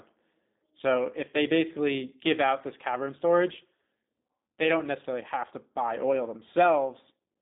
So if they basically give out this cavern storage, they don't necessarily have to buy oil themselves.